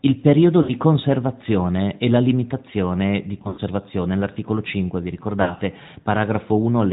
il periodo di conservazione e la limitazione di conservazione, l'articolo 5, vi ricordate, paragrafo 1,